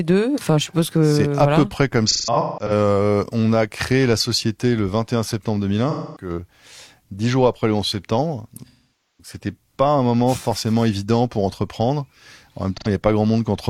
deux. Enfin, je suppose que. C'est à peu près comme ça. Euh, on a créé la société le 21 septembre 2001, euh, dix jours après le 11 septembre. c'était pas un moment forcément évident pour entreprendre. En même temps, il n'y a pas grand monde qui